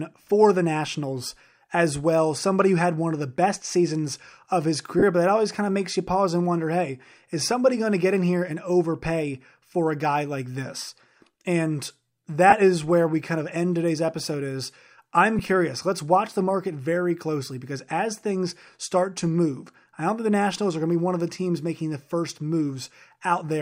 for the Nationals as well. Somebody who had one of the best seasons of his career, but that always kind of makes you pause and wonder hey, is somebody going to get in here and overpay for a guy like this. And that is where we kind of end today's episode is I'm curious. Let's watch the market very closely because as things start to move, I don't think the Nationals are going to be one of the teams making the first moves out there